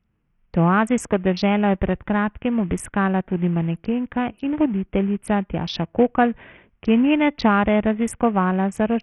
To azijsko deželo je pred kratkim obiskala tudi manekenka in voditeljica Tjaša Kokalj, ki je njene čare raziskovala z